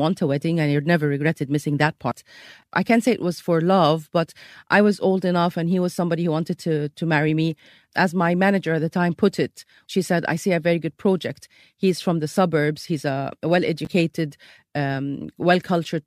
want a wedding. and I never regretted missing that part. I can't say it was for love, but I was old enough and he was somebody who wanted to, to marry me. As my manager at the time put it, she said, I see a very good project. He's from the suburbs. He's a well educated, um, well cultured